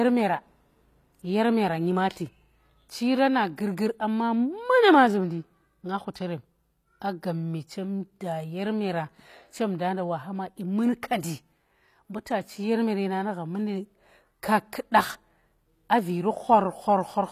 meera, yer meera nyimatli, chira na gurgur amma muni ma zumndi nga khuterem a gammi chem da yer meera chem da nda waha ma dyi mun kandi mbu ta chi yer meera nang nu gha muni kakudakh a vivi khor khor khor